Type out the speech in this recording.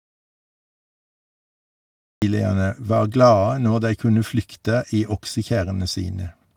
Nybyggjarfamiliane var glade når dei kunne flykta i oksekjerrene sine.